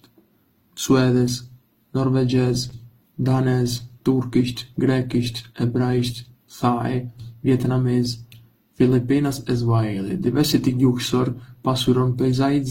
suedez, norvegjez, danez, turqisht, greqisht, hebraisht, thai, vietnamez, filipinas e swahili. Diversiteti gjuhësor pasuron peizazhin